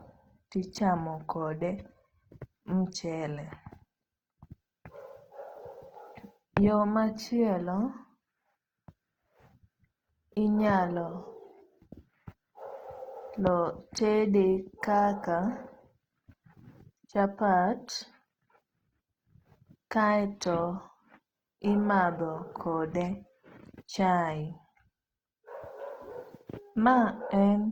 tichamo kode michele. Yo machielo inyalo tede kaka chapat kaeto imadho kode chae. Ma en.